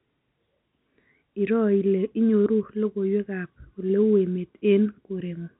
Iroo ile inyoru logoiywekab oleu emet eng koreng'ung